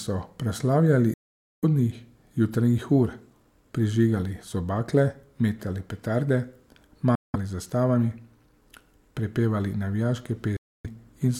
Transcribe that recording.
so proslavljali zgodnjih jutranjih ur, prižigali so bakle, metali petarde, mahali z zastavami, prepevali navijaške in